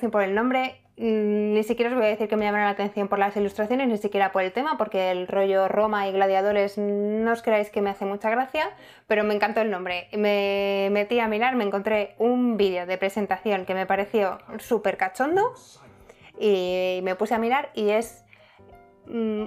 por el nombre. Mm, ni siquiera os voy a decir que me llama la atención por las ilustraciones, ni siquiera por el tema, porque el rollo Roma y gladiadores no os creáis que me hace mucha gracia, pero me encantó el nombre. Me metí a mirar, me encontré un vídeo de presentación que me pareció súper cachondo y me puse a mirar y es Mm,